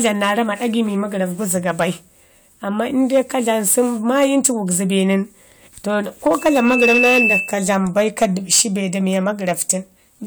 dlama ɗagai mi magəraf gu zəga bai, amman in ka dlamu sən maayim ci zəga bi nən to ka dlam magəraf naa yanda ka dlambai ka dəpshi be da miyo məgəraf tən.